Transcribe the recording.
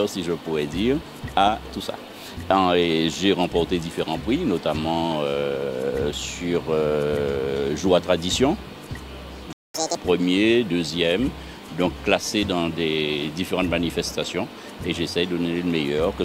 si je pourrais dire, à tout ça. J'ai remporté différents prix, notamment euh, sur euh, Joie Tradition. J'ai été premier, deuxième, donc classé dans des différentes manifestations. Et j'essaie de donner le meilleur, que